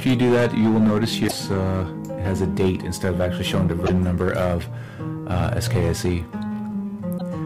after you do that, you will notice here this, uh, it has a date instead of actually showing the version number of uh, SKSE.